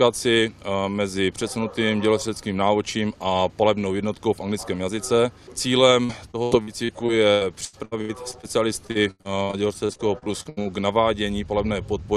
komunikaci eh, mezi přesunutým dělostředeckým návočím a palebnou jednotkou v anglickém jazyce. Cílem tohoto výcviku je připravit specialisty eh, dělostředeckého průzkumu k navádění palebné podpory